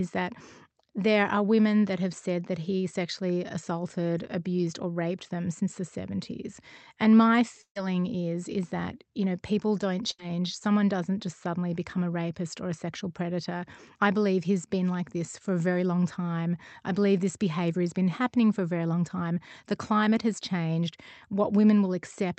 is that there are women that have said that he sexually assaulted, abused or raped them since the 70s. And my feeling is is that, you know, people don't change. Someone doesn't just suddenly become a rapist or a sexual predator. I believe he's been like this for a very long time. I believe this behavior has been happening for a very long time. The climate has changed. What women will accept